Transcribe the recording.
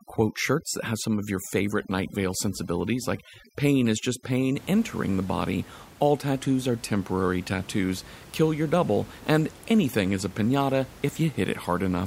quote shirts that have some of your favorite Night Vale sensibilities, like pain is just pain entering the body, all tattoos are temporary tattoos, kill your double, and anything is a pinata if you hit it hard enough.